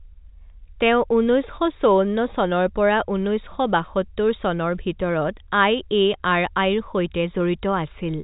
তেওঁ ঊনৈছ শ চৌৱন্ন চনৰ পৰা ঊনৈছ শ বাসত্তৰ চনৰ ভিতৰত আই এ আৰ আইৰ সৈতে জড়িত আছিল।